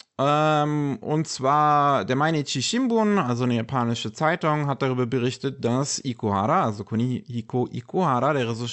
Ähm, und zwar der Mainichi Shimbun, also eine japanische Zeitung, hat darüber berichtet, dass Ikuhara, also Kunihiko Ikuhara, der